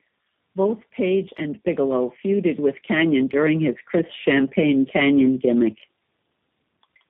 Both Page and Bigelow feuded with Kanyon during his Chris "Champagne" Kanyon gimmick.